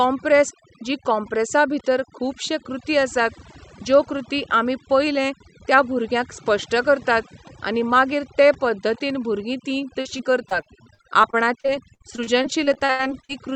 compress जी कॉम्प्रेसा भितर खूबशे कृती आसात ज्यो कृती आमी पयलें त्या भुरग्यांक स्पश्ट करतात आनी मागीर ते पद्दतीन भुरगीं तीं तशीं करतात आपणाचे सृजनशीलतायेन तीं